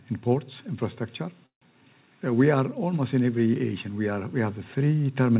in ports, infrastructure, uh, we are almost in every Asian. We, are, we have three terminals